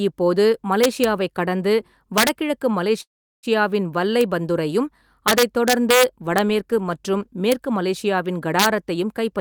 இப்போது மலேசியாவைக் கடந்து வடகிழக்கு மலேசியாவின் வல்லைபந்துரையும், அதைத் தொடர்ந்து வடமேற்கு மற்றும் மேற்கு மலேசியாவின் கடாரத்தையும்